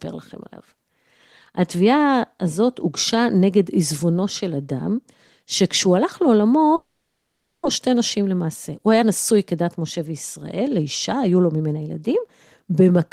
לכם עליו. התביעה הזאת הוגשה נגד עיזבונו של אדם, שכשהוא הלך לעולמו, שתי נשים למעשה. הוא היה נשוי כדת משה וישראל, לאישה, היו לו ממנה ילדים. במקביל,